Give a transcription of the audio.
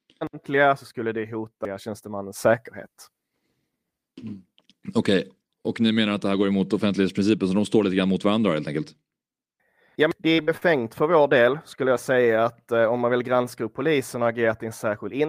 offentliga så skulle det hota tjänstemannens säkerhet. Okej, okay. Och ni menar att det här går emot offentlighetsprincipen, så de står lite grann mot varandra helt enkelt? Ja, det är befängt för vår del skulle jag säga att eh, om man vill granska hur polisen har agerat i en särskild